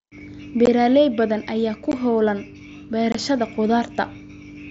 Beeraley badan ayaa ku hawlan beerashada khudaarta.